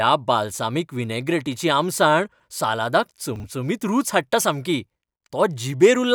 ह्या बालसामीक विनॅग्रॅटीची आमसाण सालादाक चमचमीत रूच हाडटा सामकी. तो जिबेर उरला